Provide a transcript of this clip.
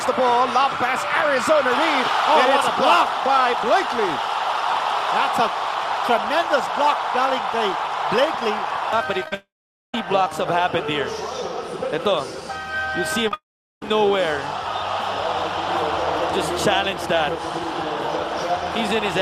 the ball. Lob pass, Arizona Reid. Oh, and it's blocked block. by Blakely. That's a tremendous block, Bellington. Blakely. But it feels three blocks have happened here. Ito, you see him nowhere. Just challenge that. He's in his